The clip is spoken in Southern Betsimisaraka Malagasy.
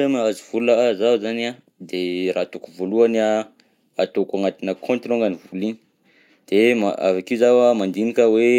hoe mahazo vola zaho zany an de ny raha ataoko voalohany an ataoko agnatinà compte longany vola igny, de avy akeo zaho mandinika hoe